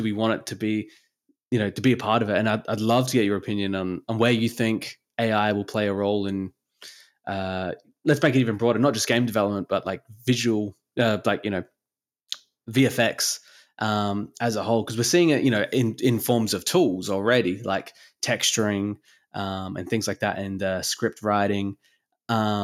we want it to be, you know, to be a part of it. And I'd, I'd love to get your opinion on, on where you think AI will play a role in. Uh, let's make it even broader, not just game development, but like visual, uh, like you know, VFX um, as a whole, because we're seeing it, you know, in in forms of tools already, like texturing um, and things like that, and uh, script writing. Um,